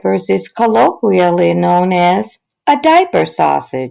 diapers is colloquially known as a "diaper sausage".